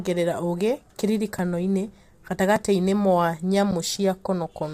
kuongerera ũgi kiririkaño gatagati-ini mwa nyamu cia konokono